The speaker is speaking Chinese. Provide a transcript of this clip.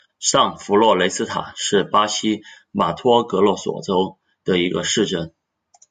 上弗洛雷斯塔是巴西马托格罗索州的一个市镇。